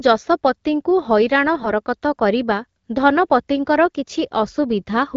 ଯଶପତିଙ୍କୁ, ହଇରାଣ ହରକତ କରିବା, ଧନପତିଙ୍କର କିଛି ଅସୁବିଧା